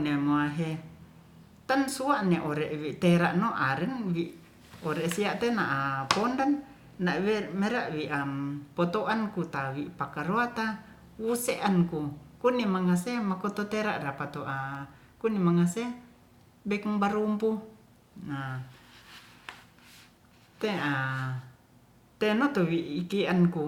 mua'ihe tan suwe'ne ore'wi tera'no aren wi'ore sia'na'a pondan na'we mera'wiam potoan kutawi pakaroatta wuseanku kunnimangase makototera rapa'to'a kunimangase bekeng barumpu a te'a te'no tuwi'i iki'an ku